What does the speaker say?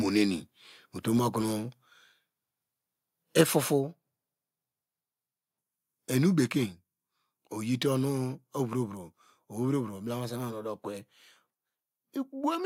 imoneni otomokono iphopho, enu bekein ovituno ovvuvro oweivro, ovro oblema sete okomu kwe ubow